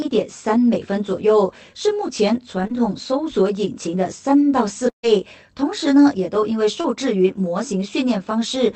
点三美分左右，是目前传统搜索引擎的三到四倍。同时呢，也都因为受制于模型训练方式，